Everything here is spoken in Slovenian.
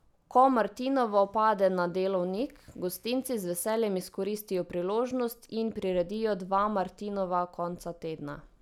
Ko martinovo pade na delovnik, gostinci z veseljem izkoristijo priložnost in priredijo dva martinova konca tedna.